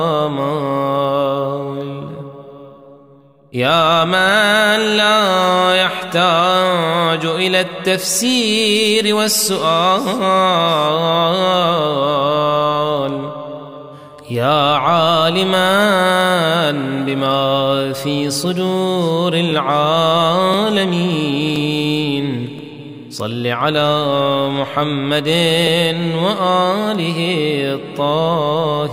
يا من لا يحتاج الى التفسير والسؤال يا عالما بما في صدور العالمين صل على محمد واله الطاهرين